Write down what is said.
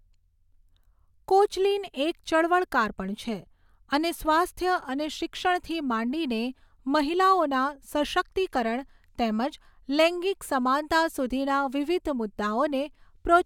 Koechlin એક ચળવળકાર પણ છે અને સ્વાસ્થ્ય અને શિક્ષણથી માંડીને મહિલાઓના સશક્તિકરણ તેમજ લૈંગિક સમાનતા સુધીના વિવિધ મુદ્દાઓને